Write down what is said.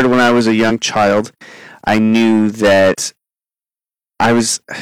when I was a young child. I knew that I